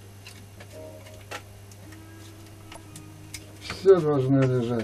Все должно лежать